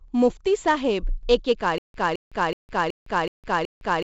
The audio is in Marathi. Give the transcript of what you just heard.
मुफ्तीसाहेब एके काळी